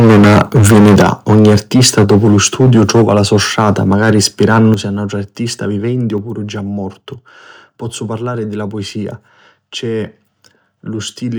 na nfinità, ogni artista, dopu lu studiu, trova la so strata macari ispirannusi a nautru artista viventi o puru già mortu. Pozzu parrari di la puisìa: c'è lu stili